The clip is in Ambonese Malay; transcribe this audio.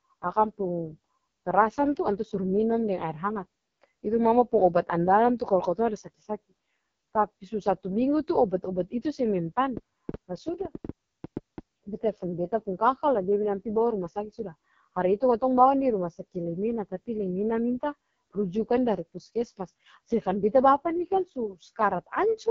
akang pung perasan tuh antua suru minom deng aer hangat, itu mama pung obat andalan tuh kalu katong ada saki-saki. Tapi su satu minggu tuh obat-obat itu seng mempan, lah suda beta telfon beta pung kaka lah dia bilang pi bawa ruma saki sudah, hari itu katong bawa di ruma saki leimena tapi leimena minta rujukan dari puskesmas, sedangkan beta bapa nih kan su skarat ancor